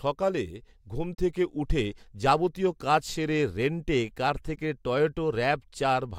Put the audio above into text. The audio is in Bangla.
সকালে ঘুম থেকে উঠে যাবতীয় কাজ সেরে রেন্ট এ কার থেকে টয়োটা র‍্যাভ চার